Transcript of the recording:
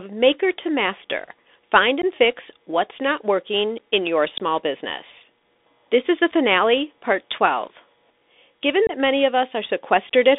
of Maker to Master Find and Fix What's Not Working in Your Small Business. This is the finale, part 12. Given that many of us are sequestered at